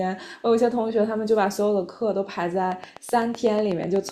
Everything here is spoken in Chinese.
我有一些同学他们就把所有的课都排在三天里面，就